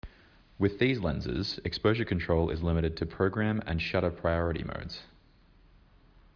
With these lenses, exposure control is limited to program and shutter-priority modes.